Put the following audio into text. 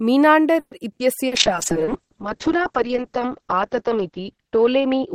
मिनाण्डर् इत्यस्य शासनं मथुरापर्यन्तं आततमिति टोलेमी